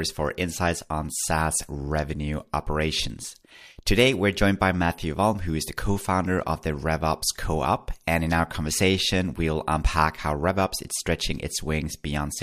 for insights on SaaS revenue operations. Today, we're joined by Matthew Volm, who is the co founder of the RevOps Co op. And in our conversation, we'll unpack how RevOps is stretching its wings beyond